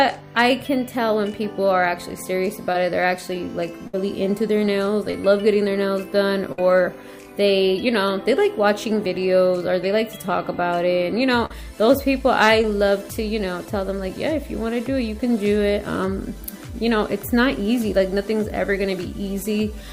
I can tell when people are actually serious about it. They're actually like really into their nails. They love getting their nails done or they you know they like watching videos or they like to talk about it and you know those people i love to you know tell them like yeah if you want to do it you can do it um you know it's not easy like nothing's ever gonna be easy